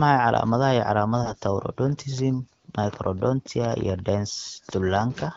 maxay calaamadaha iyo calaamadaha Taurodontism, microdontia, iyo dens dullanka?